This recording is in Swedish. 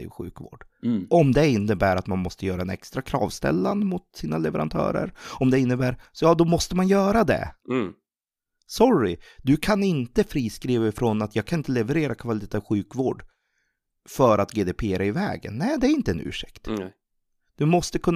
sjukvård. Mm. Om det innebär att man måste göra en extra kravställan mot sina leverantörer, om det innebär, så ja, då måste man göra det. Mm. Sorry, du kan inte friskriva ifrån att jag kan inte leverera kvalitativ sjukvård för att GDPR är i vägen. Nej, det är inte en ursäkt. Mm. Du måste kunna